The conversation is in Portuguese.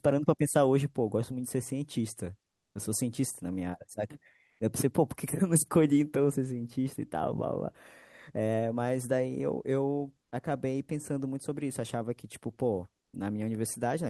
parando pra pensar hoje, pô, eu gosto muito de ser cientista. Eu sou cientista na minha área, saca? Daí Eu pensei, pô, por que que eu não escolhi então ser cientista e tal, blá, blá. É, mas daí eu, eu acabei pensando muito sobre isso. Achava que, tipo, pô, na minha universidade, né,